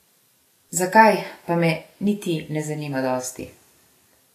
Zakaj, pa me niti ne zanima dosti.